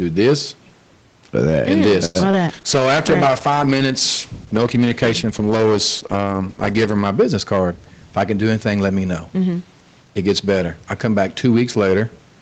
do this mm, and this. so after right. about five minutes, no communication from Lois, um, I give her my business card. If I can do anything, let me know. Mm-hmm. It gets better. I come back two weeks later.